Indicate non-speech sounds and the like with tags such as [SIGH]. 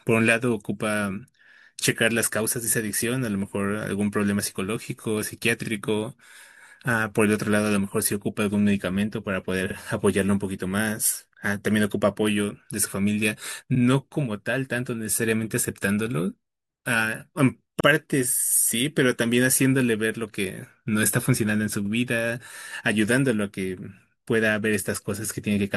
Por un lado, ocupa am, checar las causas de esa adicción, a lo mejor algún problema psicológico, psiquiátrico Ah, por el otro lado, a lo mejor si ocupa algún medicamento para poder [LAUGHS] apoyarlo un poquito más. Ah, también ocupa apoyo de su familia, no como tal, tanto necesariamente aceptándolo. Ah, en parte sí, pero también haciéndole ver lo que no está funcionando en su vida, ayudándolo a que pueda ver estas cosas que tiene que